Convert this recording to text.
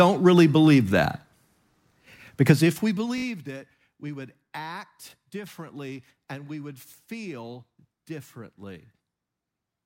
don't really believe that. Because if we believed it, we would act differently and we would feel differently.